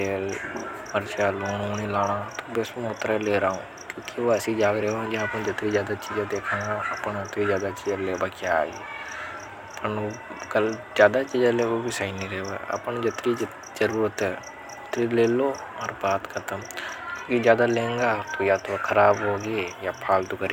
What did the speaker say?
लून मर्चा लानी तो मु अतरा ही लेर आव क्योंकि की ऊ असा की जगे रेवे जा अपन जत्री ज्यादा चीजा देखा हूअपन हे उतरी ज्यादा चीजा लेभा की आगी। जत्री जरूरत है तो उत्तरी ले लो और बात खत्म। यह ज्यादा लेंगा तो या तो खराब होगी या फालतो का